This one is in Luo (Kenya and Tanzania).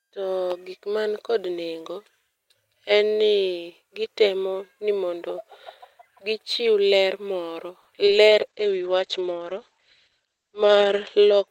To gik man kod nengo en ni gitemo ni mondi gichiw ler moro, ler ewi wach moro mar